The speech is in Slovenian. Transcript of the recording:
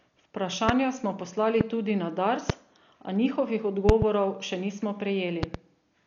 Vprašanja smo poslali tudi na Dars, a njihovih odgovorov še nismo prejeli.